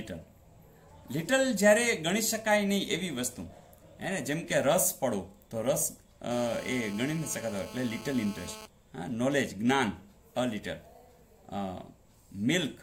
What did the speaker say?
little little જ્યારે ગણી શકાય નહીં એવી વસ્તુ એને જેમ કે રસ પડો તો રસ એ ગણી ન શકાતો એટલે લિટલ ઇન્ટરેસ્ટ હા નોલેજ જ્ઞાન અ લિટલ મિલ્ક